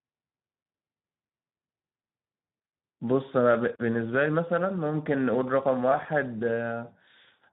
بص انا ب- بالنسبه لي مثلا ممكن نقول رقم واحد آه،